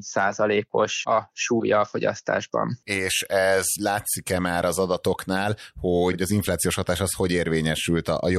30%-os a súlya a fogyasztásban. És ez látszik-e már az adatoknál, hogy az inflációs hatás az hogy érvényesült a